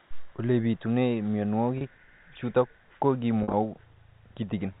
Ole pitune mionwek chutok ko kimwau kitig'�n